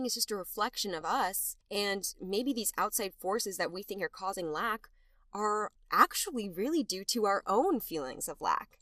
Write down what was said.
is just a reflection of us, and maybe these outside forces that we think are causing lack are actually really due to our own feelings of lack.